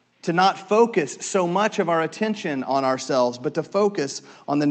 to not focus so much of our attention on ourselves, but to focus on the